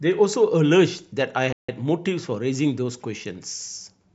they also alleged that I had motives for raising those questions